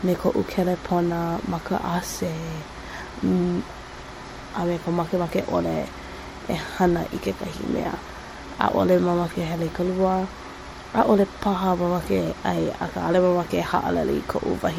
me koʻu kelepona ma ka a.c. a me ka makemake ʻole e hana i kekahi mea, ʻaʻole mamake hele i ka lua, ʻaʻole paha makemake e ʻai akā ʻaʻole makemake e haʻalele i koʻu wahi